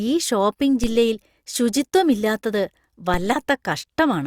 ഈ ഷോപ്പിംഗ് ജില്ലയിൽ ശുചിത്വമില്ലാത്തത് വല്ലാത്ത കഷ്ടമാണ്.